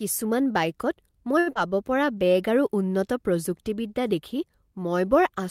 কিছুমান বাইকত মই পাব পৰা বেগ আৰু উন্নত প্ৰযুক্তিবিদ্যা দেখি মই বৰ